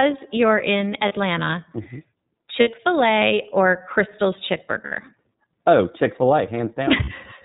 you're in Atlanta, mm-hmm. Chick fil A or Crystal's Chick Burger? Oh, Chick fil A, hands down.